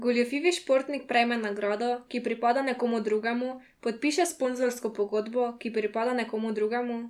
Goljufivi športnik prejme nagrado, ki pripada nekomu drugemu, podpiše sponzorsko pogodbo, ki pripada nekomu drugemu